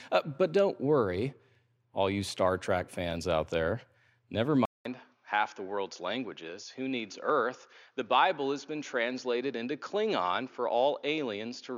Uh, but don't worry, all you Star Trek fans out there. Never mind half the world's languages. Who needs Earth? The Bible has been translated into Klingon for all aliens to